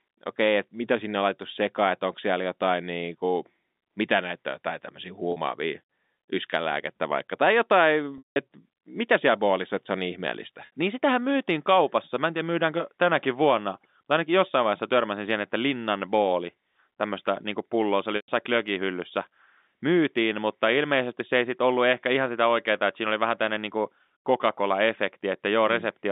okei, okay, että mitä sinne on laittu sekaan, että onko siellä jotain niin kuin, mitä näitä jotain tämmöisiä huumaavia yskänlääkettä vaikka, tai jotain, että mitä siellä boolissa, että se on niin ihmeellistä? Niin sitähän myytiin kaupassa. Mä en tiedä, myydäänkö tänäkin vuonna. Mä ainakin jossain vaiheessa törmäsin siihen, että linnan booli tämmöistä niin pulloa. Se oli jossain klökin hyllyssä myytiin, mutta ilmeisesti se ei sitten ollut ehkä ihan sitä oikeaa, että siinä oli vähän tämmöinen niin Coca-Cola-efekti, että joo, mm. resepti